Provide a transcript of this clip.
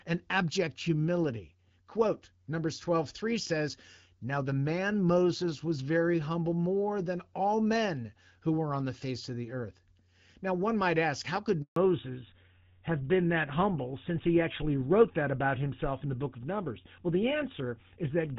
and abject humility. Quote, Numbers 12, 3 says, Now the man Moses was very humble, more than all men who were on the face of the earth. Now, one might ask, how could Moses have been that humble since he actually wrote that about himself in the book of Numbers? Well, the answer is that